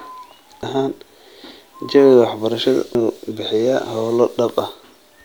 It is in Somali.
ahaan, jawiga waxbarashadu inuu bixiyaa hawlo dhab ah